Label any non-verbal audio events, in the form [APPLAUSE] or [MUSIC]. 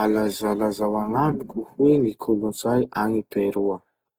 lazalazao [NOISE] agnamiko hoe ny kolotsay agny Peroa?